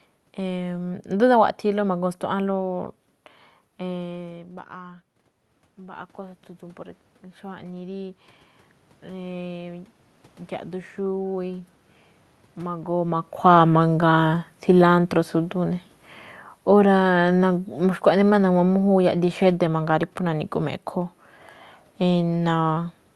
ido̱ rí waꞌtsi̱i̱ magoo mu̱stuaꞌánlóꞌ mbaꞌa kósa̱ tsu̱du̱u̱, xó jaꞌnii rí yaꞌduun xúwí, magoo makhuáa mangaa silántro̱ tsu̱du̱u̱ ne̱. Óra̱ xkuaꞌnii máꞌ na̱gu̱ma mújúun yaꞌdiin xede̱ mangaa rí phú na̱ni̱gu̱ꞌ me̱ꞌkho.